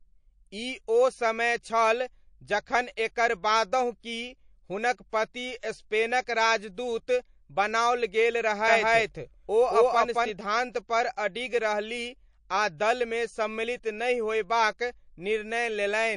ई ओ समय छल जखन एकर बादहुँ कि हुनक पति स्पेनक राजदूत बनाओल गेल रहथि ओ अपन सिद्धान्तपर अडिग रहलीह आ दलमे सम्मिलित नहि होयबाक निर्णय लेलनि।